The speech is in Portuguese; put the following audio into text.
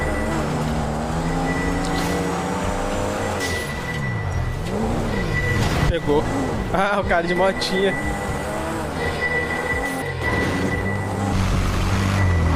Ah, o cara de motinha.